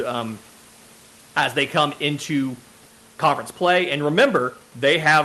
um, as they come into conference play. And remember, they have